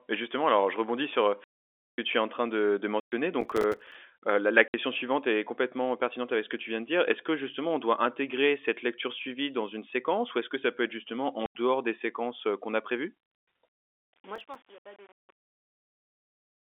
Et justement, alors je rebondis sur, que tu es en train de, mentionner. Donc, euh, la, question suivante est complètement pertinente avec ce que tu viens de dire. Est-ce que justement on doit intégrer cette lecture suivie dans une séquence ou est-ce que ça peut être justement en dehors des séquences euh, qu'on a prévues Moi je pense qu'il n'y a pas d'obligation. Euh,